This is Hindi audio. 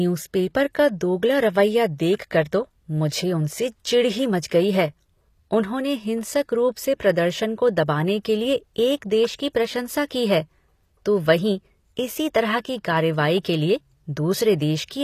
न्यूज़पेपर का दोगला रवैया देखकर तो मुझे उनसे चिढ़ ही मच गई है, उन्होंने हिंसक रूप से प्रदर्शन को दबाने के लिए एक देश की प्रशंसा की है, तो वहीं इसी तरह की कार्रवाई के लिए दूसरे देश की